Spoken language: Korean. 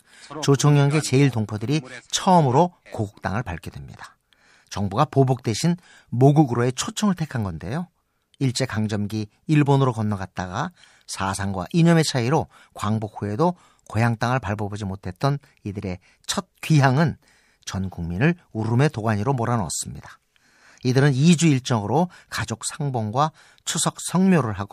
조총련계 제1동포들이 처음으로 예. 고국당을 밟게 됩니다. 정부가 보복 대신 모국으로의 초청을 택한 건데요. 일제 강점기 일본으로 건너갔다가 사상과 이념의 차이로 광복 후에도 고향 땅을 밟아보지 못했던 이들의 첫 귀향은 전 국민을 울음의 도가니로 몰아넣었습니다. 이들은 2주 일정으로 가족 상봉과 추석 성묘를 하고